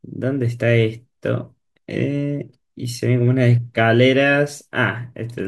¿Dónde está esto? Eh, y se ven como unas escaleras. Ah, esta es